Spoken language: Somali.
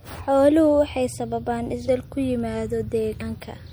Xooluhu waxay sababaan isbeddel ku yimaada deegaanka.